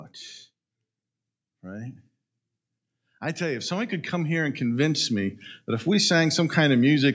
much, right? I tell you, if someone could come here and convince me that if we sang some kind of music,